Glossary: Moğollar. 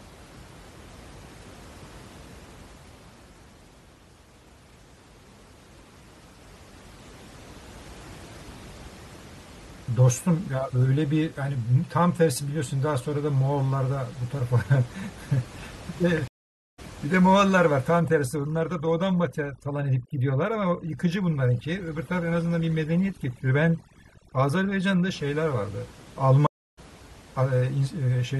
Dostum ya öyle bir hani tam tersi biliyorsun daha sonra da Moğollar da bu tarafa bir de bir de Moğollar var tam tersi bunlar da doğudan batıya talan edip gidiyorlar ama o yıkıcı bunlarınki öbür taraf en azından bir medeniyet getiriyor. Ben Azerbaycan'da şeyler vardı Alman a- e, ins- e,